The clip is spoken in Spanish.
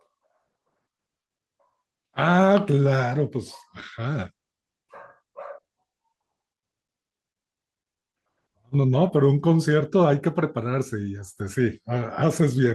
Ah, claro, pues, ajá. No, no, pero un concierto hay que prepararse y este sí, ha- haces bien.